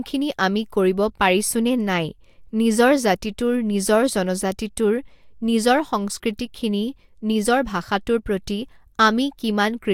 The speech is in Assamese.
আমি কৰিব পাৰিছোঁ নে নাই নিজৰ জাতিটোৰ নিজৰ জনজাতিটোৰ নিজৰ সংস্কৃতিখিনি নিজৰ ভাষাটোৰ প্ৰতি আমি কিমান